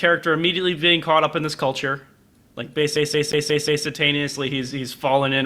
character immediately being caught up in this culture. Like basically instantaneously, he's he's fallen in